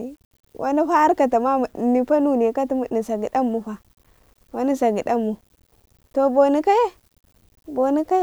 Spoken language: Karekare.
wani fa har ka tamani hni fa nuneka tumu sa gdanmufa wani sagdanmu to boni kaye, boni kaye